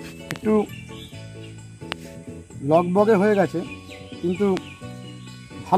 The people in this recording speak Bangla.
একটু লগবগে হয়ে গেছে কিন্তু ভালো